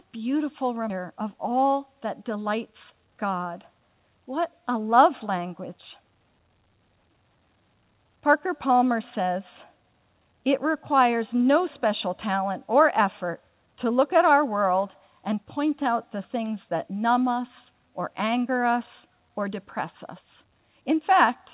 beautiful reminder of all that delights God. What a love language. Parker Palmer says, It requires no special talent or effort to look at our world and point out the things that numb us or anger us or depress us. In fact,